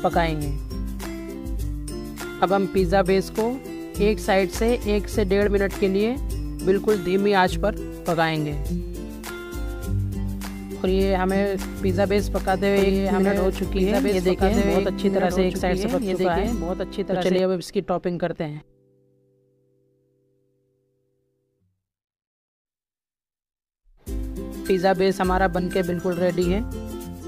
पकाएंगे अब हम पिज़्ज़ा बेस को एक साइड से एक से डेढ़ मिनट के लिए बिल्कुल धीमी आंच पर पकाएंगे और ये हमें पिज़्ज़ा बेस पकाते हुए एक मिनट हो चुकी है ये देखिए बहुत अच्छी तरह से एक साइड से पक चुका है तो चलिए अब इसकी टॉपिंग करते हैं पिज़्ज़ा बेस हमारा बन के बिल्कुल रेडी है